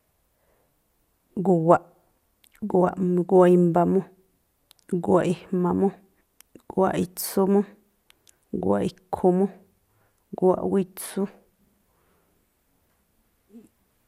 gu̱wa̱ꞌ, gu̱wa̱ꞌ i̱mba̱mu, gu̱wa̱ꞌ i̱jma̱mu, gu̱wa̱ꞌ i̱tsu̱mu, gu̱wa̱ꞌ i̱khu̱mu, gu̱wa̱ꞌ witsu.